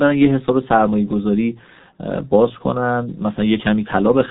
برن یه حساب سرمایه گذاری باز کنن مثلا یه کمی طلا